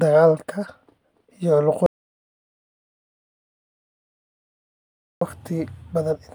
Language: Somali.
hadalka iyo luqadda waqti ka badan